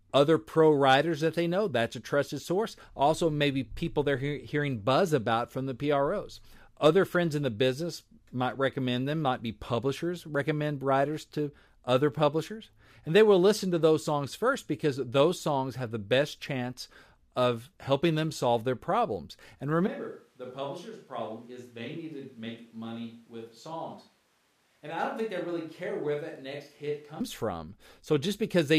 Other pro writers that they know, that's a trusted source. Also, maybe people they're he- hearing buzz about from the PROs. Other friends in the business might recommend them, might be publishers recommend writers to other publishers. And they will listen to those songs first because those songs have the best chance of helping them solve their problems. And remember, the publisher's problem is they need to make money with songs. And I don't think they really care where that next hit comes from. So just because they